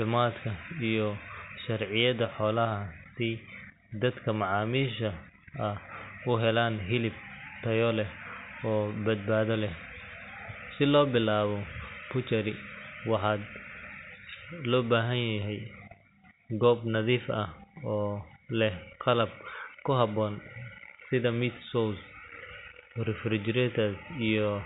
caafimaadka, iyo sharciyada xoolaha si dadka macaamiisha ah u helaan hilib tayo leh oo badbaado leh. Si loo bilaabo butchery, waxaa loo baahan yahay goob nadiif ah oo leh qalab ku habboon sida meat saws, refrigerators, iyo